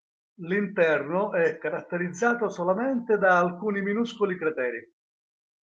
L'interno è caratterizzato solamente da alcuni minuscoli crateri.